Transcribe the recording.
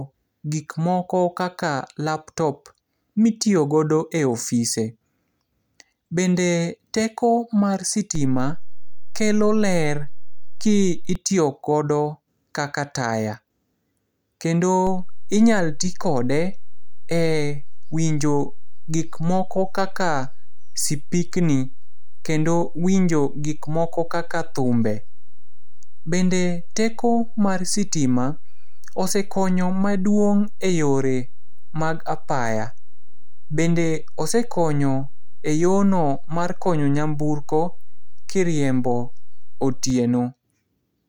gikmoko kaka laptop mitiyo godo e ofise. Bende teko mar sitima kelo ler ki itiyogodo kaka taya. Kendo inyal ti kode e winjo gikmoko kaka sipikni, kendo winjo gikmoko kaka thumbe. Bende teko mar sitima osekonyo maduong' e yore mag apaya. Bende osekonyo e yono mar konyo nyamburko kiriembo otieno